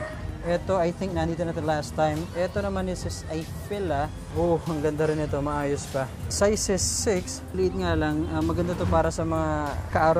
Ito, I think nandito na ito last time. Ito naman is, is a fila Oh, ang ganda rin ito. Maayos pa. Sizes 6. Liit nga lang. Uh, maganda to para sa mga kaaro